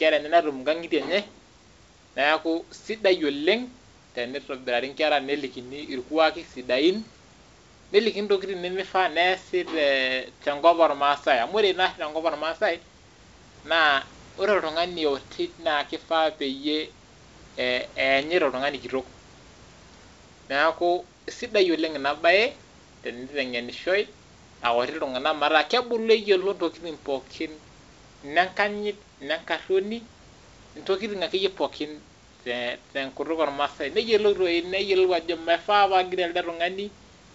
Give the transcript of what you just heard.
nkera enye, netum nkang'itie enye neeku sidai oleng' tenitobirari nkera nelikini irkuaki sidain , nelikini ntokitin nemifaa neasi, ee tenkop ormaasai. Amu ore nari tenkop ormaasai, naa ore oltung'ani oti naake ifaa peyie eyanyit oltung'ani kitok. Neeku sidai oleng' ina baye teniteng'enishoi a kuti iltung'anak metaa kebulu eyiolo ntokitin pookin ine nkanyit, ine nkaroni ntokitin ake yie pookin te te nkutuk ormaasai neyolou toi neyolou ajo mifaa paagiroo elde tung'ani